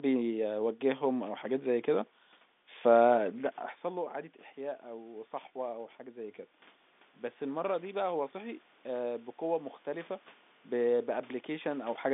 بيوجههم او حاجات زي كده فحصل له اعاده احياء او صحوه او حاجه زي كده بس المره دي بقى هو صحي آه بقوه مختلفه ب... بابلكيشن او حاجه